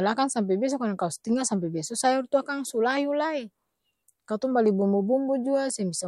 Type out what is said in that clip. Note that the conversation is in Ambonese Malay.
akang sampe beso karna kalo su tinggal sampe beso, sayor tu akang su layu lai, katong bali bumbu-bumbu jua seng bisa